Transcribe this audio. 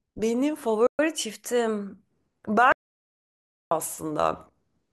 Benim favori çiftim ben aslında.